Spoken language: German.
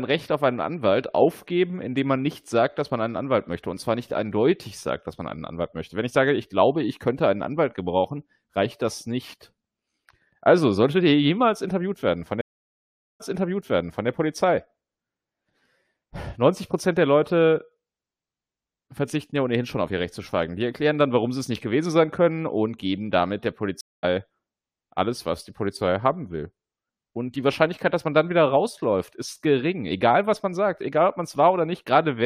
Recht auf einen Anwalt aufgeben, indem man nicht sagt, dass man einen Anwalt möchte. Und zwar nicht eindeutig sagt, dass man einen Anwalt möchte. Wenn ich sage, ich glaube, ich könnte einen Anwalt gebrauchen, reicht das nicht. Also, solltet ihr jemals interviewt werden von der Polizei? 90 der Leute verzichten ja ohnehin schon auf ihr Recht zu schweigen. Die erklären dann, warum sie es nicht gewesen sein können und geben damit der Polizei alles, was die Polizei haben will. Und die Wahrscheinlichkeit, dass man dann wieder rausläuft, ist gering. Egal, was man sagt, egal, ob man es war oder nicht, gerade